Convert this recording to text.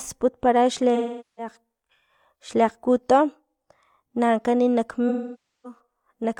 nasputpara xli- akg xkialkgkuto na ankan nak nak